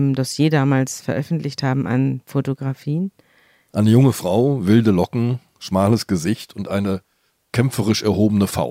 dem Dossier damals veröffentlicht haben an Fotografien. Eine junge Frau, wilde Locken, schmales Gesicht und eine kämpferisch erhobene